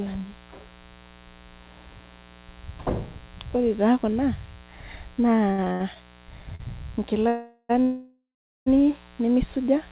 nkilani. Ore taa kuna, naa inkilani nimisuja,